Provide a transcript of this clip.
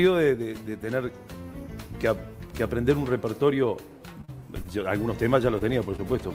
de, tener que, aprender un repertorio, algunos temas ya los tenía, por supuesto,